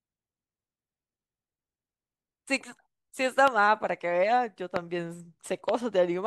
Sí, sí está mal, para que vea, yo también sé cosas de